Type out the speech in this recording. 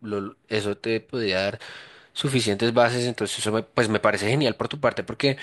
lo- eso te podía dar suficientes bases, entonces eso me- pues me parece genial por tu parte porque